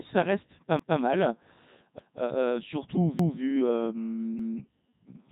ça reste pas mal. Euh, surtout vu